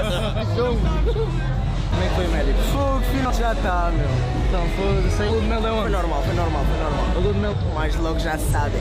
Como é que foi, médico? Fogo, finalmente já está, meu. Então, foda-se, lua de mel é onde? Foi normal, foi normal, foi normal. A lua de mel mas logo já se sabe.